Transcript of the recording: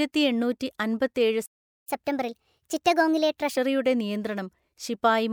ആയിരത്തിഎണ്ണൂറ്റിഅന്‍പത്തേഴ് സെപ്റ്റംബറിൽ ചിറ്റഗോങ്ങിലെ ട്രഷറിയുടെ നിയന്ത്രണം ശിപായിമാര്‍